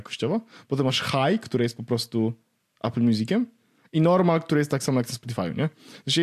jakościowo. Potem masz High, który jest po prostu Apple Musiciem. I normal, który jest tak samo jak na Spotify, nie? Znaczy,